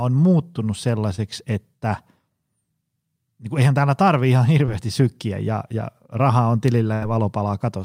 on muuttunut sellaiseksi, että niin kuin, eihän täällä tarvi ihan hirveästi sykkiä ja, ja Raha on tilillä ja valo palaa katossa